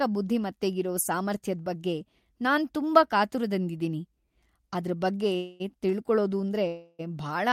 ಬುದ್ಧಿಮತ್ತೆಗಿರೋ ಸಾಮರ್ಥ್ಯದ್ ಬಗ್ಗೆ ನಾನ್‌ ತುಂಬಾ ಕಾತುರದಿಂದಿದೀನಿ. ಅದ್ರ ಬಗ್ಗೆ ತಿಳ್ಕೊಳೊದೂಂದ್ರೆ ಭಾಳ